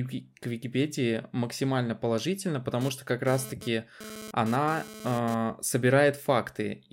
Википедии максимально положительно, потому что как раз-таки она э, собирает факты,